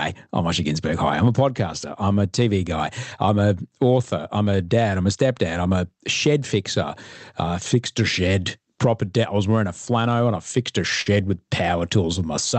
G'day, I'm Osher Günsberg. Hi, I'm a podcaster. I'm a TV guy. I'm a author. I'm a dad. I'm a stepdad. I'm a shed fixer. Uh, fixed a shed. Proper debt. I was wearing a flannel and I fixed a shed with power tools with my son